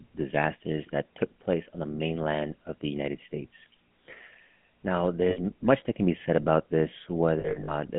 disasters that took place on the mainland of the United States. Now, there's much that can be said about this, whether or not it